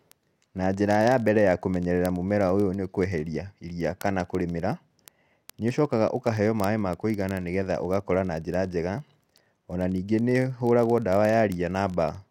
na njĩra ya mbere ya kũmenyerera mũmera ũyũ nĩ kweheria ria kana kũrĩmĩra, nĩ ũcokaga ũkaheo maaĩ ma kũigana nĩgetha ũgakũra na njĩra njega, ona ningĩ nĩ ũhũragwo ndawa ya ria na mbaa.